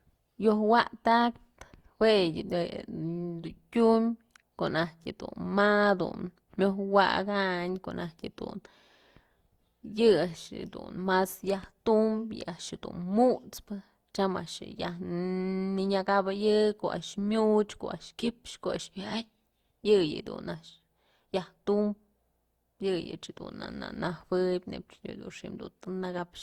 yojwa'atäktë jue da yëdun tyum konajtyë dun ma myoj wakayn ko'o najtyë dun yë a'ax jedun mas yajtum yë a'ax jedun mut'spëtyam a'ax je yaj nënyëkabëyë ko'o a'ax myuch ko'a a'ax kyëpxë ko'o a'ax wa'atyë yëyë dun a'ax yajtum yëyëch dun na najuëb neyb dun xi'im të nëkapxë.